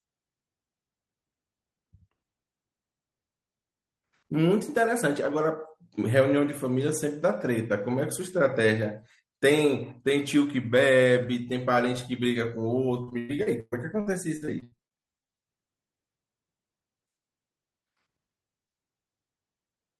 Muito interessante. Agora, reunião de família sempre dá treta. Como é que é sua estratégia? Tem, tem tio que bebe, tem parente que briga com outro. Me diga aí, como é que acontece isso aí?